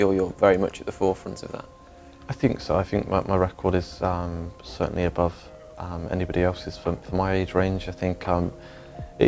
feel you're very much at the forefront of that. I think so. I think my, my record is um, certainly above um, anybody else's for, for, my age range. I think um, it